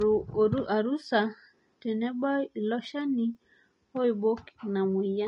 eing'oru arusa enebau ilo shani oibok ina mueyian.